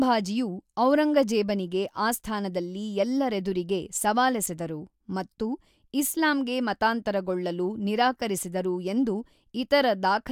ಸಂಭಾಜಿಯು ಔರಂಗಜೇಬನಿಗೆ ಆಸ್ಥಾನದಲ್ಲಿ ಎಲ್ಲರೆದುರಿಗೆ ಸವಾಲೆಸೆದರು ಮತ್ತು ಇಸ್ಲಾಂಗೆ ಮತಾಂತರಗೊಳ್ಳಲು ನಿರಾಕರಿಸಿದರು ಎಂದು ಇತರ